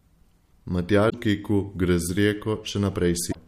Matjažu Keku gre z Rijeko še naprej